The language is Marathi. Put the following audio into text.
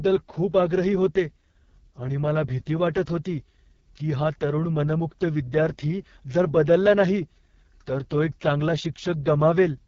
खूप आग्रही होते आणि मला भीती वाटत होती की हा तरुण मनमुक्त विद्यार्थी जर बदलला नाही तर तो एक चांगला शिक्षक गमावेल.